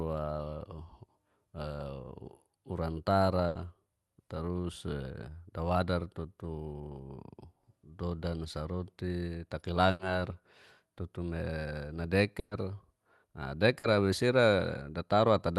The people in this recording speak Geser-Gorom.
wa urantara, tarus'e dawadar tutu dodansa roti takelangar tutum'e nadeker, deker'a wisira dataru